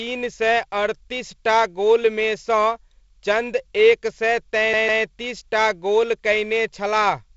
तीन सय अड़तीसटा गोलमेसँ चन्द एक सय तैंतीस टा गोल कयने छलाह।